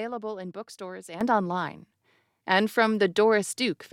Available in bookstores and online and from the Doris Duke